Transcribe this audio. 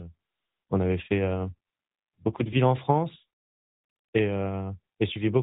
on avait fait beaucoup de villes en France et, suivi beaucoup